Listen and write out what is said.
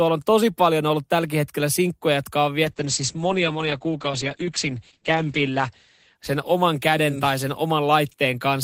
tuolla on tosi paljon ollut tälläkin hetkellä sinkkuja, jotka on viettänyt siis monia monia kuukausia yksin kämpillä sen oman käden tai sen oman laitteen kanssa.